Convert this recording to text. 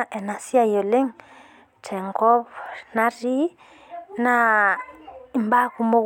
ena siai oleng' tenkop naati naa inaa kukok